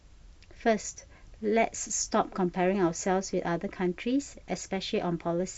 first let's stop comparing ourselves with other countries especially on policy